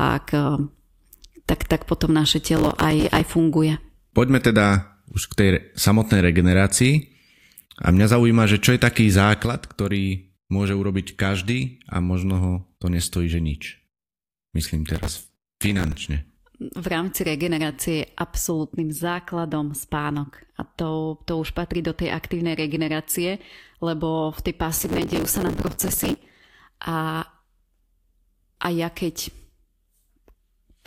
tak, e, tak, tak potom naše telo aj, aj funguje. Poďme teda už k tej samotnej regenerácii. A mňa zaujíma, že čo je taký základ, ktorý môže urobiť každý a možno ho to nestojí, že nič. Myslím teraz finančne. V rámci regenerácie je absolútnym základom spánok a to, to už patrí do tej aktívnej regenerácie, lebo v tej pasívnej dejú sa nám procesy a, a ja keď